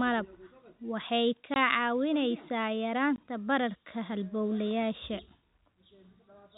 malab, waxay kaa caawinaysaa yaraynta bararka halbowlayaasha.